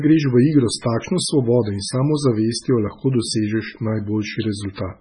greš v igro s takšno svobodo in samozavestjo, lahko dosežeš najboljši rezultat.